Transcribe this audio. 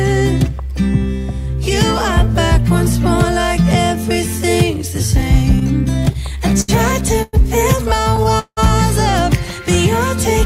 seems the same. I tried to build my walls up, but you're